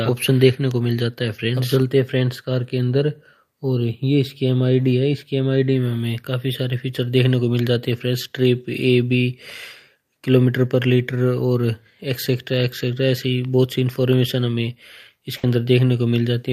का ऑप्शन देखने को मिल जाता है फ्रेंड्स चलते हैं फ्रेंड्स कार के अंदर और ये इसकी एम है इसकी एम में हमें काफ़ी सारे फीचर देखने को मिल जाते हैं friends trip A B kilometre per litre और एक्सेट्रा एक्सेट्रा ऐसी बहुत सी इन्फॉर्मेशन हमें इसके अंदर देखने को मिल जाती